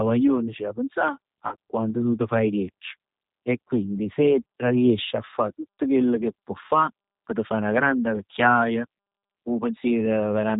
guaglione c' ha pensà a quann tu t' faje viecchio. E quindi se t' riesci 'a fa tutt chell che può fà p' t' fa 'na granda vecchiaia, 'o pensier veramente